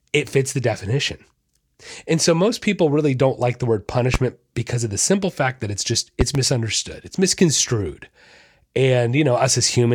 it fits the definition. And so most people really don't like the word punishment because of the simple fact that it's just it's misunderstood. It's misconstrued. And, you know, us as humans,